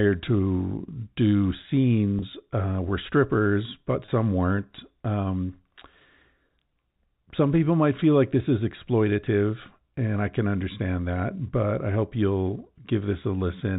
to do scenes uh, were strippers, but some weren't. Um, some people might feel like this is exploitative, and I can understand that, but I hope you'll give this a listen